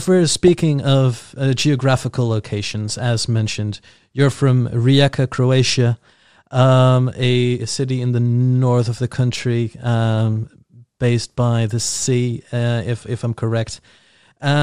we're speaking of uh, geographical locations, as mentioned, you're from Rijeka, Croatia, um, a, city in the north of the country, um, based by the sea, uh, if if I'm correct.